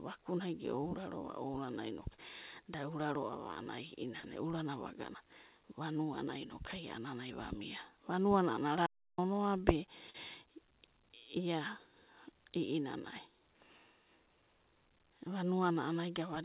vakunai ge ourarova ana ounanai, da'aurava i'inanai, aurava vagara vanuanai, inoku vamia, vanuanai anana arava nonobe ia i'inanai, vanuanai a'anana gavada